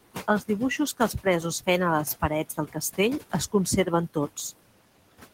Els dibuixos que els presos feien a les parets del castell es conserven tots.